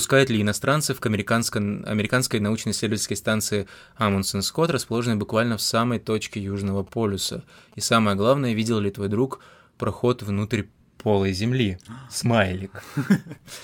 Подпускают ли иностранцев к американской, американской научно-исследовательской станции Амундсен Скотт, расположенной буквально в самой точке Южного полюса? И самое главное, видел ли твой друг проход внутрь полой земли? Смайлик.